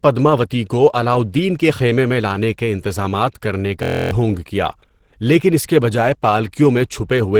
پدماوتی کو علاؤالدین کے خیمے میں لانے کے انتظامات کرنے کا ڈھونگ کیا، لیکن اس کے بجائے پالکیوں میں چھپے ہوئے